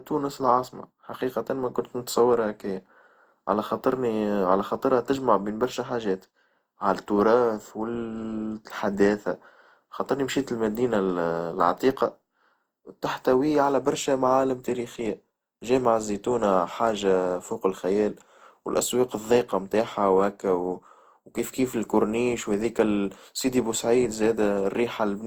تونس العاصمة حقيقة ما كنتش متصور هكايا، على خاطرني على خاطرها تجمع بين برشا حاجات، على التراث والحداثة، خاطري مشيت للمدينة العتيقة، تحتوي على برشا معالم تاريخية جامع الزيتونة حاجة فوق الخيال والأسوق الذايقة متاحة وهكا وكيف كيف الكورنيش وهذاكا السيدي بورسعيد زادة الريحة